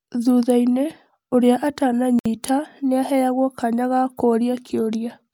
Thuthainĩ, ũrĩa atananyita nĩaheyagwo kanya ga kũũria kĩũria.